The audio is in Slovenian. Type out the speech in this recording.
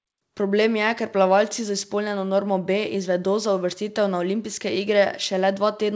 Problem je, ker plavalci z izpolnjeno normo B izvedo za uvrstitev na olimpijske igre šele dva